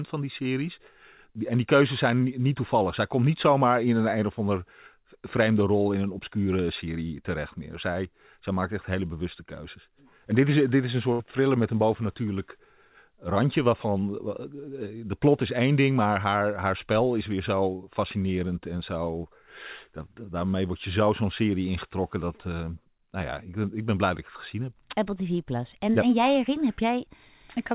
van die series. En die keuzes zijn niet toevallig. Zij komt niet zomaar in een een of ander vreemde rol in een obscure serie terecht meer. Zij, zij maakt echt hele bewuste keuzes. En dit is, dit is een soort thriller met een bovennatuurlijk randje. Waarvan eh, de plot is één ding, maar haar, haar spel is weer zo fascinerend. En zo, daarmee word je zo zo'n serie ingetrokken dat nou ja, ik ben, ik ben blij dat ik het gezien heb. Apple TV Plus. En, en jij erin, heb jij... Ik had